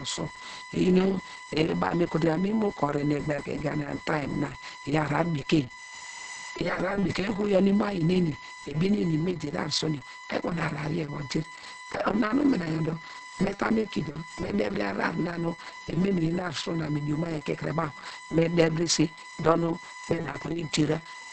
arusun iyi nu, baw me kotoya mu imo kuri nu igber nu igina nu timu na iyaw ahrar bekeiny, oho yor nu imo ayi neni ebien eni nu me der arusun yor evun ahrar na eva der, ona nu mina yor dor me ta mu eki dor me devre ahrar na nu eva me mene nu arusun na mi dioma yor kikre baw, me devrese dor nu me da vayi dera,